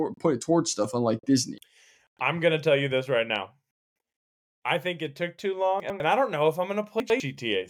tor- put it towards stuff, unlike Disney. I'm gonna tell you this right now. I think it took too long, and I don't know if I'm gonna play GTA